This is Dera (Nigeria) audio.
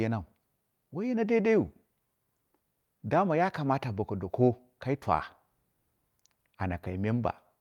yenau, woi yena deideiyu daman ya kamata boko doko kai twa anya kai member